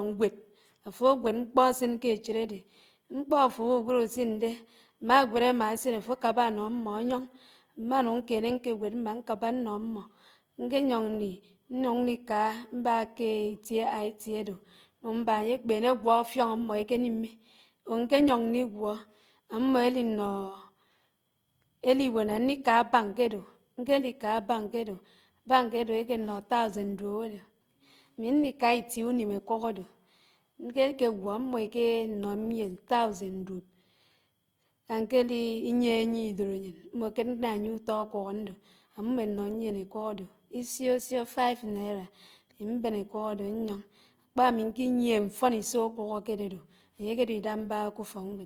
ñgwéd áfó ágwéd mkpó ásùn k’échid ádé. mkpó áfówúgwéd ùsín dé ámágwéd ámá ásin áfó ákábá ánó ámmó áyóñ. Mmánùñ ñkéné ñkégwéd ñkábá ñnó ámmó, ñké yóñ ñli, ñùñ ñni ká mbá ké ítié Iī. ádò ñnùñ mbá áyékpéné ágwó áffíón ámmó ékénímé. Ñkéyóñ ñígwó ámó élí ínóóó, éùwó ná ñní ká bank ádó, ñkéliká bank ádò, bank ádó éké ñnó īáùsín dùòb ádé, ámí ñni ká ítíé ùnún ákùk ádó ñkékégwó ámmó ékééé énó míén īáùsín dùòb áñkéli yiéyié ídórényín mmó ké ñnáyié ùtò ákúk ándò, ámmó énóyién ákùk ádò ísíósíó five naira, ámí mbén ákùk ádò ñyóñ. Ákpá ámíkí yié mfónísó ákédòdò, ányé kédé ídáhámbáhá k’ùfòkñgwéd.